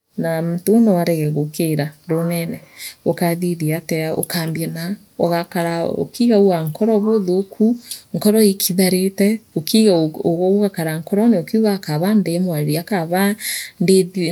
na muntu uu noarege guukira riunene ukathithia atia ukaambia naa ugakara ukiigagua nkoro buuthuku nkoro iikitharite ukiigagua u u ugakara nkorono ukiugaa kaaba ndiimwariria kaba ndii